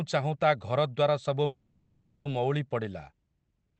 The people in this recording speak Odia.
ଚାହୁଁ ତା' ଘରଦ୍ୱାର ସବୁ ମଉଳି ପଡ଼ିଲା,